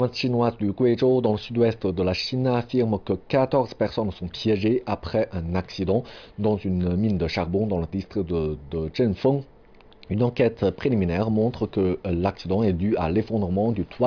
chinoise du Guizhou, dans le sud-ouest de la Chine, affirment que 14 personnes sont piégées après un accident dans une mine de charbon dans le district de, de Zhenfeng. Une enquête préliminaire montre que l'accident est dû à l'effondrement du toit